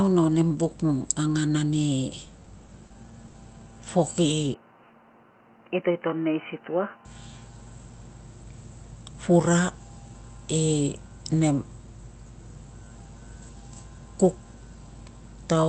no nem buk angan ani pok i itoiton nei situa, pura i kuk ta